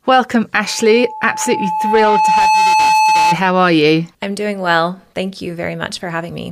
Welcome, Ashley. Absolutely thrilled to have you with us today. How are you? I'm doing well. Thank you very much for having me.